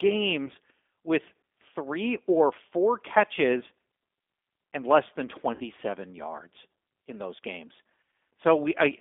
games with three or four catches and less than 27 yards in those games. So we